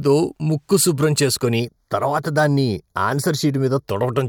ముక్కు శుభ్రం చేస్కొని, తర్వాత దాన్ని ఆన్సర్ షీట్ మీద తుడవడం